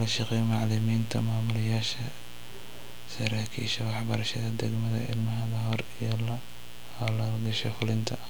shaqeeyo macalimiinta, maamulayaasha, saraakiisha waxbarashada degmada ilmanimada hore, iyo la-hawlgalayaasha fulinta.